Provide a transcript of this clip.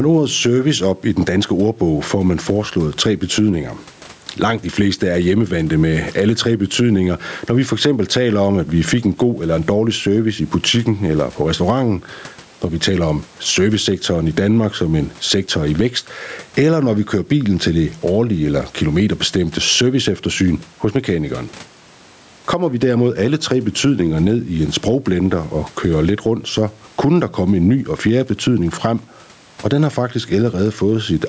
ordet service op i den danske ordbog, får man foreslået tre betydninger. Langt de fleste er hjemmevandte med alle tre betydninger. Når vi for eksempel taler om, at vi fik en god eller en dårlig service i butikken eller på restauranten, når vi taler om servicesektoren i Danmark som en sektor i vækst, eller når vi kører bilen til det årlige eller kilometerbestemte serviceeftersyn hos mekanikeren. Kommer vi derimod alle tre betydninger ned i en sprogblender og kører lidt rundt, så kunne der komme en ny og fjerde betydning frem – og den har faktisk allerede fået sit